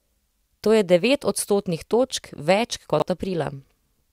To je devet odstotnih točk več kot aprila.